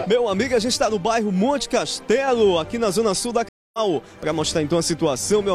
aí! Meu amigo, a gente está no bairro Monte Castelo, aqui na zona sul da capital, para mostrar então a situação, meu